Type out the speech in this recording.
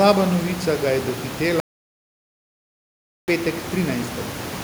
Slaba novica ga je dohitela petek trinajstega.